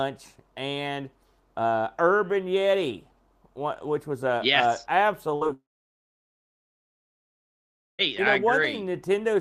and uh, Urban Yeti, which was a, yes. a absolute great. You know, one thing Nintendo